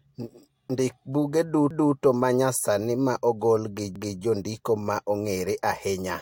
ndik buge duto ma nyasani ma ogol gi jondiko ma ong�ere ahinya